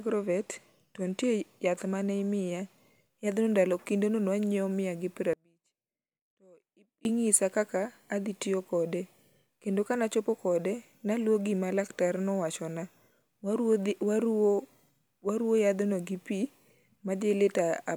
agrovet to nitie yath mane imiya, yadhno ,kindeno je wanyiewo miya gi prabich, inyisa kaka adhi tiyo kode, kendo kanachopo kode, naluwo gi ma laktarno owachona. Ne waruwo yadhno gi pi madhi lita